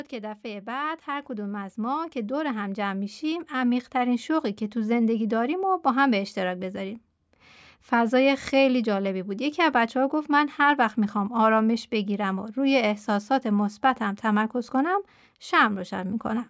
که دفعه بعد هر کدوم از ما که دور هم جمع میشیم عمیقترین شوقی که تو زندگی داریم و با هم به اشتراک بذاریم. فضای خیلی جالبی بود. یکی از بچه ها گفت من هر وقت میخوام آرامش بگیرم و روی احساسات مثبتم تمرکز کنم شم روشن میکنم.